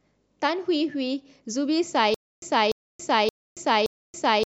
Tan Hwee Hwee Zubir Said